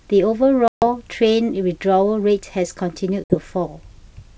the overall train withdrawal rate has continued to fall